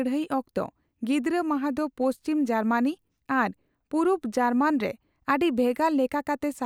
ᱞᱟᱹᱲᱦᱟᱭ ᱚᱠᱛᱚ, ᱜᱤᱫᱽᱨᱟᱹ ᱢᱟᱦᱟ ᱫᱚ ᱯᱚᱥᱪᱷᱤᱢ ᱡᱟᱨᱢᱟᱱᱤ ᱟᱨ ᱯᱩᱨᱩᱵ ᱡᱟᱨᱢᱟᱱ ᱨᱮ ᱟᱹᱰᱤ ᱵᱷᱮᱜᱟᱨ ᱞᱮᱠᱟ ᱠᱟᱛᱮ